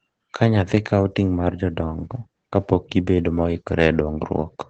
Ka nyathi kawo ting’ mag jodongo kapok gibedo moikore e dongruok.